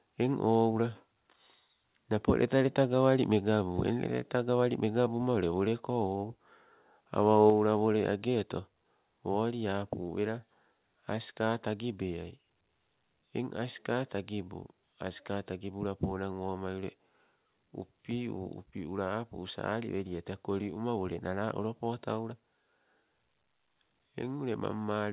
eng oula napo leta leta gawali megabu eng leta leta gawali megabuma ule woleko ou, owa oula wole age oto woli apu wela aska tagibeai eng aska tagibu aska tagibula ponna womai upiu, upiula apu sali wellie te koli uma nala wole olopotaula eng ule mangmalenula